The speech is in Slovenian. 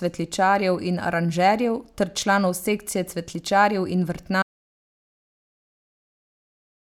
cvetličarjev in aranžerjev ter članov sekcije cvetličarjev in vrtnarjev